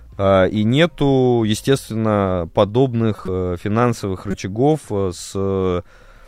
А, и нету, естественно, подобных э, финансовых рычагов э, с